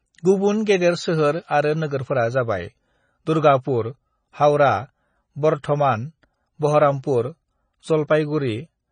"गुबुन गेदेर सोहोर आरो नोगोरफोरा जाबाय दुर्गापुर, हावड़ा, बर्धमान, बहरामपुर, जलपाईगुड़ी,